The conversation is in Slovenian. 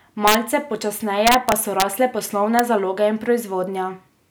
Malce počasneje pa so rasle poslovne zaloge in proizvodnja.